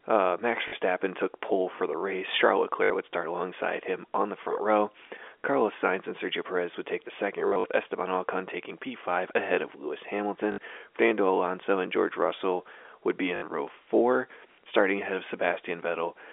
Uh, Max Verstappen took pole for the race. Charles Leclerc would start alongside him on the front row. Carlos Sainz and Sergio Perez would take the second row, with Esteban Ocon taking P5 ahead of Lewis Hamilton. Fernando Alonso and George Russell would be in row four, starting ahead of Sebastian Vettel